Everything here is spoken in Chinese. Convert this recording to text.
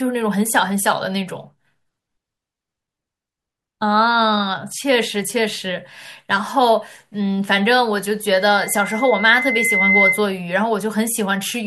是那种很小很小的那种。啊，确实确实，然后嗯，反正我就觉得小时候我妈特别喜欢给我做鱼，然后我就很喜欢吃